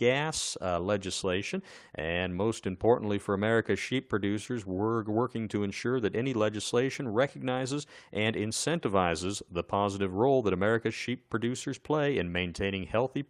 gas uh, legislation, and most importantly for America's sheep producers, we're working to ensure that any legislation recognizes and incentivizes the positive role that America's sheep producers play in maintaining healthy,